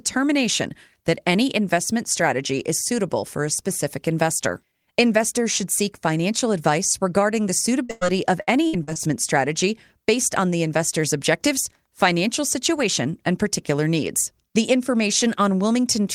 determination that any investment strategy is suitable for a specific investor. Investors should seek financial advice regarding the suitability of any investment strategy based on the investor's objectives, financial situation, and particular needs. The information on Wilmington